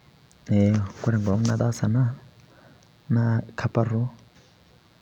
kore nkolong nataasa anaa naa kaparuu